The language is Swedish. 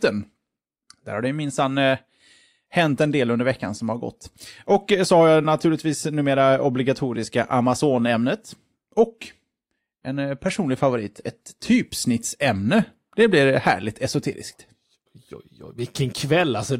Där har det minsann eh, hänt en del under veckan som har gått. Och eh, så har jag naturligtvis numera obligatoriska Amazon-ämnet. Och en eh, personlig favorit, ett typsnittsämne. Det blir härligt esoteriskt. oj, oj. Vilken kväll! Alltså